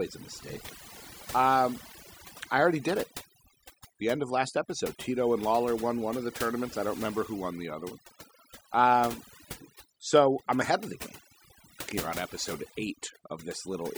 a mistake. Um, I already did it the end of last episode. Tito and Lawler won one of the tournaments. I don't remember who won the other one. Um, so I'm ahead of the game here on episode eight of this little